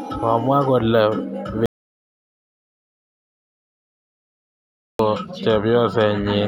Komwa kole chepyoset nyin